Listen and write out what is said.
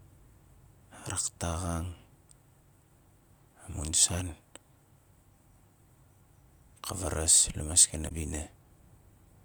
raktakxaan amun san ka varas la maskana bina